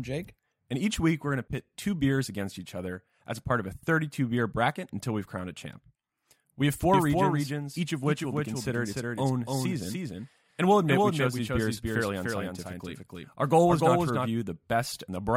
Jake. And each week we're going to pit two beers against each other as a part of a 32 beer bracket until we've crowned a champ. We have four regions, each of which will be considered its own season. And we'll admit we chose these beers fairly unscientifically. Our goal was not to review the best and the